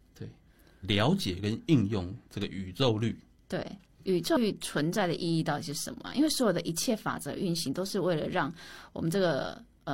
对，了解跟应用这个宇宙律。对，宇宙律存在的意义到底是什么？因为所有的一切法则运行都是为了让我们这个